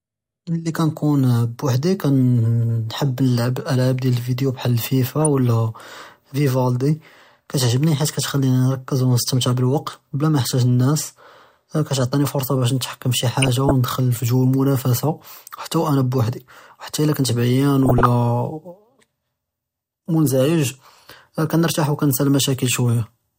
מְלִי כַּאנְכּוּן בּוּחְדִי כַּאנְחַבּ נְלַעַבּ אֶלְאָלְעָאב דִּיַאל אֶלְוִידֵיוֹ בְּחַאל אֶלְפִּיפָא וְלָא פִיבַלְדִי כַּאתְעְגְּבְנִי חִית כַּאתְכַלִּינִי נְרַכֶּּז וְנִסְתַמְתְּع בֶּלְוַקְת בְּלָא מָא נֶחְתַאג נְנַעֵס כַּאתְעְטִינִי פְּרְסָה בָּאש נִתְחַכֶּם פִּ שִׁי חַאגָה וְנְדְخֶּל פִּג'וּ אֶלְמֻנַافַסַה Ḥַתّى וְאַנَا בּוּחְדִי Ḥַתّى אִלָּא כָּאנְת עַיַּאן וְלָא מְנַזַּעַּג כַּאנְרְתַּاح וְכַאנְנְסַּא אֶלְמַשַּاكֵל שְׁوּיָה.